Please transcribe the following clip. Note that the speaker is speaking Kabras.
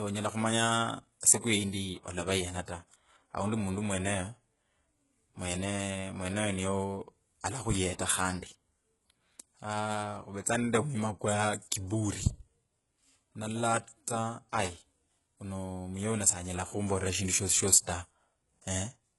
sonyela khumanya siku yindi olava yena ta aundi mundu mwenoyo mwene mwenoyo niye u alakhuyeta khandi aa khuvetsa nende omwima kwa kiburi nalola tsa aii uno muye uno sanyela khumborera shindu